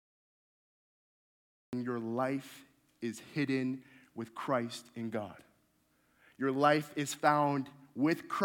and your life is hidden with Christ in God. Your life is found with